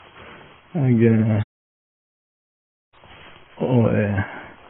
Jeg Og er